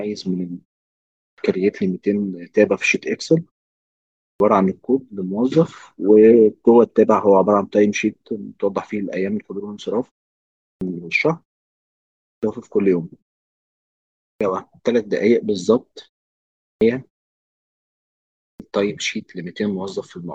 عايز من تكريت لي 200 تابة في شيت إكسل عبارة عن الكود للموظف وجوه التابع هو عبارة عن تايم شيت توضح فيه الأيام الحضور والانصراف من الشهر وانصرافه في كل يوم حاجه واحده ثلاث دقائق بالظبط معايا تايم شيت ل 200 موظف في